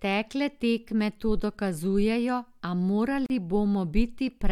Pretekle tekme to dokazujejo, a morali bomo biti